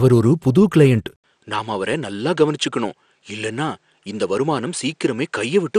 அவர் ஒரு புது க்ளையண்ட், நாம அவர நல்லா கவனிச்சுக்கனும் இல்லைனா இந்த வருமானம் சீக்கிரமே கைய விட்டுப்